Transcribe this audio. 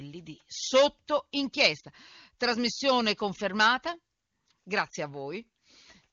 di Sotto Inchiesta. Trasmissione confermata, grazie a voi.